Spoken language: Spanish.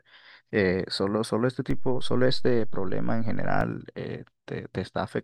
eh, solo, solo este tipo, solo este problema en general eh, te, te está